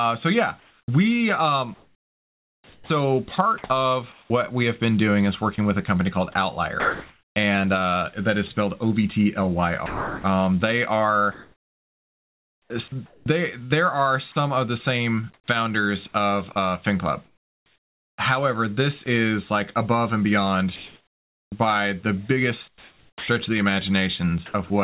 so yeah, we. Um, so part of what we have been doing is working with a company called OVTLYR, and uh, that is spelled O V T L Y R. Um, they are. They there are some of the same founders of uh, Fin Club. However, this is like above and beyond by the biggest stretch of the imaginations of